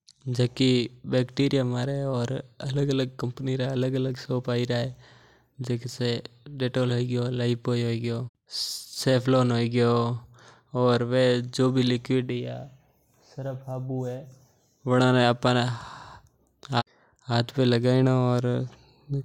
बैक्टेरिया मर जवा। सब हु पहिली लिक्विड सोप हाथ में लेवणो